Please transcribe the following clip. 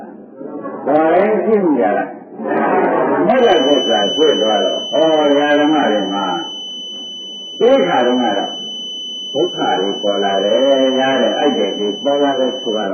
ဘာလဲကြည့်ကြလားမရဘုရားတွေ့သွားတော့ဩရာဓမတွေမှာဒုက္ခတုန်းကတော့ဒုက္ခတွေပေါ်လာတယ်များတယ်အဲ့တဲ့ဒီပေါ်လာတဲ့ဆိုတ